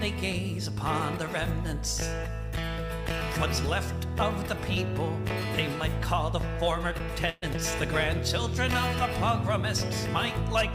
they gaze upon the remnants, what's left of the people, they might call the former tenants. The grandchildren of the pogromists might like